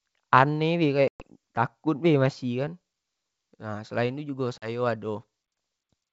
Aneh be kayak takut bae masih kan, nah selain itu jugo sayo ado